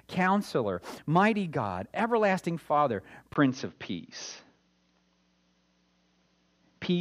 Counselor, Mighty God, Everlasting Father, Prince of Peace. Peace